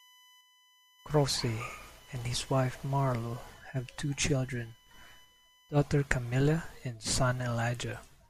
Croce and his wife Marlo have two children, daughter Camille and son Elijah.